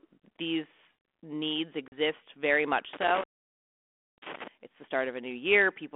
these needs exist very much It's the start of a new year. People